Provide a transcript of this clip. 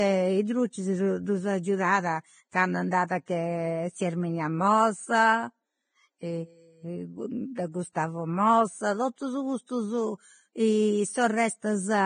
sicchè i' drucis ddus agiudada candu andat a che tzia Erminia Mossa, de Gustavu Mossa, totus custus, sorrestas